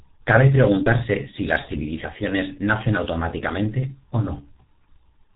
Cabe preguntarse si las civilizaciones nacen automáticamente o no.